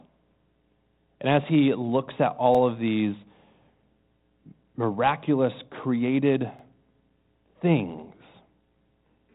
And as he looks at all of these miraculous created things.